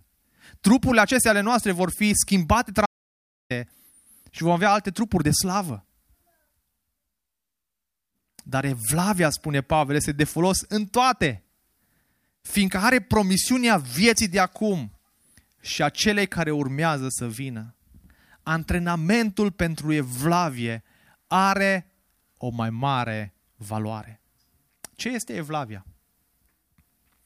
Trupurile acestea ale noastre vor fi schimbate, transformate și vom avea alte trupuri de slavă. Dar evlavia, spune Pavel, este de folos în toate, fiindcă are promisiunea vieții de acum și a celei care urmează să vină antrenamentul pentru evlavie are o mai mare valoare. Ce este evlavia?